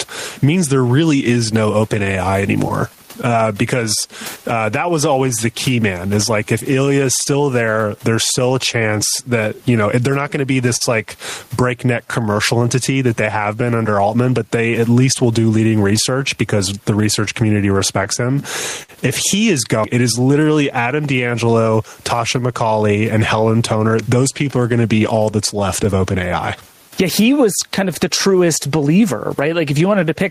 means there really is no OpenAI anymore uh, because uh, that was always the key man is like if Ilya is still there, there's still a chance that you know they're not going to be this like breakneck commercial entity that they have been under Altman, but they at least will do leading research because the research community respects him. If he is going, it is literally Adam D'Angelo, Tasha McCauley, and Helen Toner. Those people are going to be all that's left of OpenAI yeah, he was kind of the truest believer, right? Like, if you wanted to pick